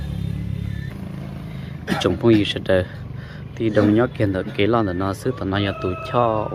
phong yêu sẽ thì đồng nhóc kiện được kế lon là nó sức tận nó nhà tù cho